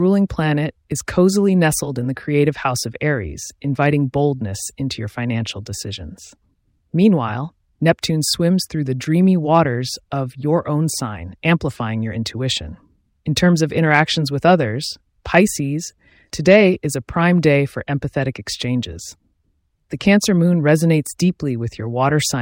ruling planet, is cozily nestled in the creative house of Aries, inviting boldness into your financial decisions. Meanwhile, Neptune swims through the dreamy waters of your own sign, amplifying your intuition. In terms of interactions with others, Pisces Today is a prime day for empathetic exchanges. The Cancer moon resonates deeply with your water sign